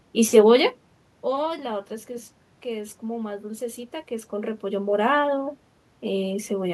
y cebolla, o la otra es que es, que es como más dulcecita, que es con repollo morado, eh, cebolla